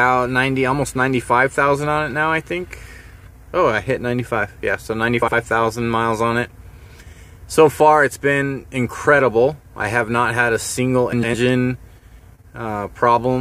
000, 90 almost 95,000 on it now, I think. Oh, I hit 95. Yeah, so 95,000 miles on it. So far, it's been incredible. I have not had a single engine uh, problem